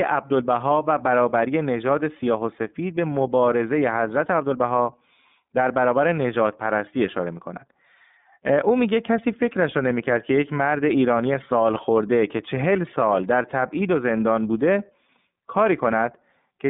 عبدالبها و برابری نژاد سیاه و سفید به مبارزه حضرت عبدالبها در برابر نجات پرستی اشاره می او میگه کسی فکرش رو نمیکرد که یک مرد ایرانی سال خورده که چهل سال در تبعید و زندان بوده کاری کند که